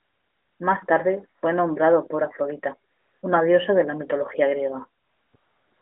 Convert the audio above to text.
Más tarde fue nombrado por Afrodita, una diosa de la mitología griega.